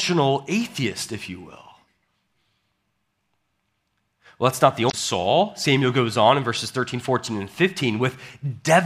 functional atheist, if you will. Well, that's not the Saul. Samuel goes on in verses 13, 14, and 15 with